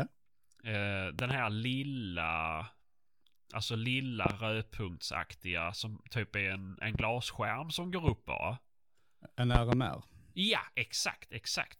Den här lilla, alltså lilla rödpunktsaktiga som typ är en, en glasskärm som går upp bara. En RMR? Ja, exakt, exakt.